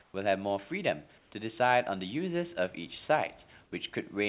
will have more freedom to decide on the uses of each site which could